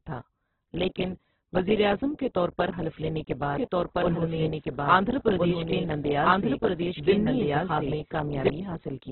تھا، لیکن وزیر اعظم کے طور پر حلف لینے کے بعد، انہوں نے آندھرا پردیش کے نندیال سے ضمنی انتخاب میں کامیابی حاصل